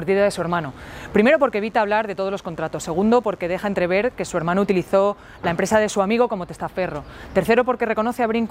mordida de su hermano. Primero, porque evita hablar de todos los contratos. Segundo, porque deja entrever que su hermano utilizó la empresa de su amigo como testaferro. Tercero, porque reconoce haber